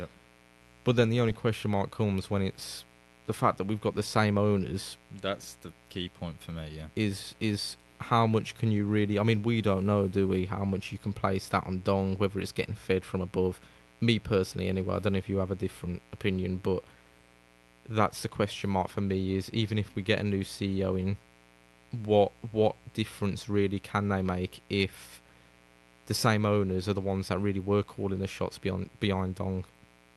but then the only question mark comes when it's the fact that we've got the same owners. That's the key point for me. Yeah, is is how much can you really? I mean, we don't know, do we? How much you can place that on Dong, whether it's getting fed from above. Me personally, anyway, I don't know if you have a different opinion, but that's the question mark for me. Is even if we get a new CEO in, what what difference really can they make if the same owners are the ones that really were calling the shots beyond behind Dong?